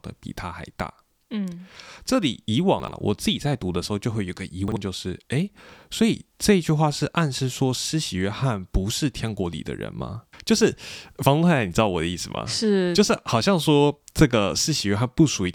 的比他还大，嗯，这里以往啊，我自己在读的时候就会有个疑问，就是，哎，所以这句话是暗示说，施洗约翰不是天国里的人吗？就是房东太太，你知道我的意思吗？是，就是好像说这个施洗约翰不属于